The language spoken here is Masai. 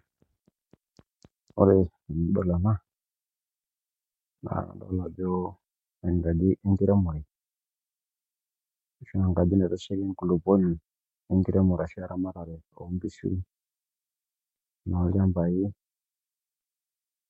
Ore tenidol ena naa adol Jo enkaji enkiremore ashua enkaji naitasheki enkulupuoni enkiremore ashua eramatare oonkishu onoolchambai